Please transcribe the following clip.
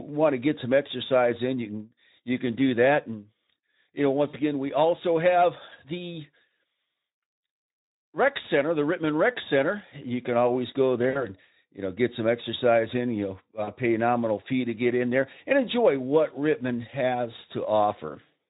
want to get some exercise in, you can you can do that and you know once again we also have the rec center, the Rittman Rec Center. You can always go there and you know get some exercise in. you know, uh, pay a nominal fee to get in there and enjoy what Rittman has to offer.